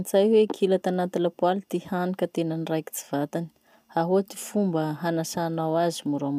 antsay hoe kila tagnaty lapoaly ty hany ka tena niraikitsy vatany. Ahoa ty fomba hanasanao azy moramora?